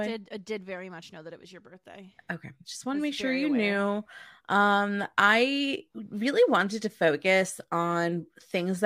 way, did uh, did very much know that it was your birthday. Okay, just want to make sure you knew. Um, I really wanted to focus on things